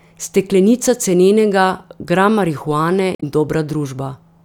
Steklenica cenenega, gram marihuane in dobra družba.